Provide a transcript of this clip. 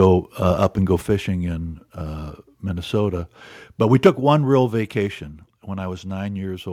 go uh, up and go fishing in uh, Minnesota, but we took one real vacation when I was nine years